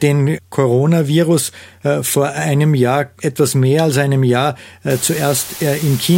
den Coronavirus äh, vor einem Jahr, etwas mehr als einem Jahr, äh, zuerst äh, in China